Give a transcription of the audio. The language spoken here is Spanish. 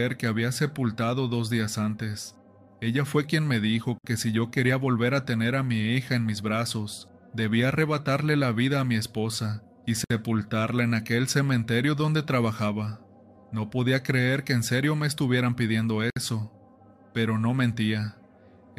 que había sepultado dos días antes. Ella fue quien me dijo que si yo quería volver a tener a mi hija en mis brazos, debía arrebatarle la vida a mi esposa y sepultarla en aquel cementerio donde trabajaba. No podía creer que en serio me estuvieran pidiendo eso, pero no mentía.